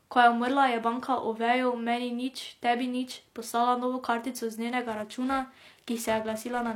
Ko je umrla, je banka Oveju meni nič tebi nič poslala novo kartico z njenega računa, ki se je glasila na